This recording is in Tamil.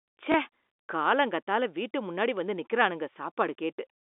ச்சே, காலங்காத்தால வீட்டு முன்னாடி வந்து நிக்கறானுங்க சாப்பாடு கேட்டு.